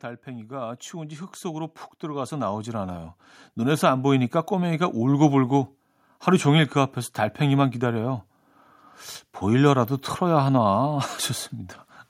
달팽이가 추운지 흙 속으로 푹 들어가서 나오질 않아요. 눈에서 안 보이니까 꼬맹이가 울고불고 하루 종일 그 앞에서 달팽이만 기다려요. 보일러라도 틀어야 하나 하셨습니다.